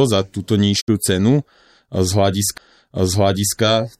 za túto nižšiu cenu z hľadiska